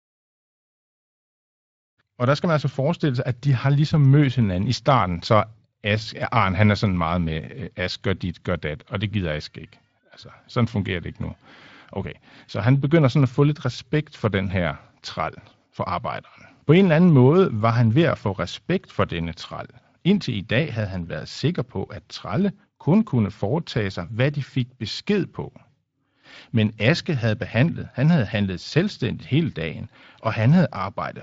som jeg har fundet her. Og der skal man altså forestille sig, at de har ligesom mødt hinanden i starten, så Ask, Arn, han er sådan meget med, øh, Ask, gør dit, gør dat, og det gider Ask ikke. Altså, sådan fungerer det ikke nu. Okay, så han begynder sådan at få lidt respekt for den her træl, for arbejderen. På en eller anden måde var han ved at få respekt for denne træl. Indtil i dag havde han været sikker på, at trælle kun kunne foretage sig, hvad de fik besked på. Men Aske havde behandlet, han havde handlet selvstændigt hele dagen, og han havde arbejdet